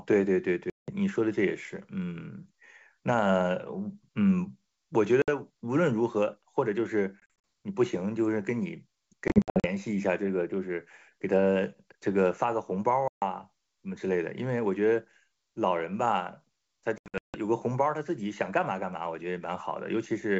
对对对对，你说的这也是，嗯，那嗯，我觉得无论如何，或者就是你不行，就是跟你跟你爸联系一下，这个就是给他这个发个红包啊什么之类的，因为我觉得老人吧，他这个有个红包，他自己想干嘛干嘛，我觉得也蛮好的，尤其是